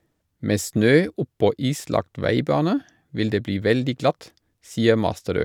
Med snø oppå islagt veibane vil det bli veldig glatt, sier Masterød.